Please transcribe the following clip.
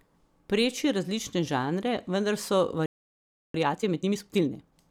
Preči različne žanre, vendar so variacije med njimi subtilne.